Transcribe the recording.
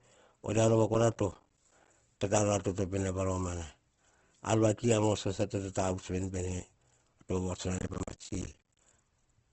oria rova kora to, tata nor a toto pene, pa romana. Ar vati, mos va sata to tavuts ven pene, vavahots nor ane pa ma tsi